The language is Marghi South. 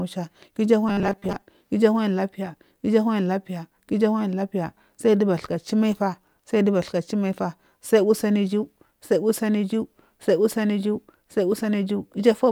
awanyi lapiya ku iju wanyi lapiya ku ijuwan lapiya ku iju wan lapiya saigiyu bathuka chumacha sai usyu sai usi anugu sal usu anugu sai usi anugu sai usyu sal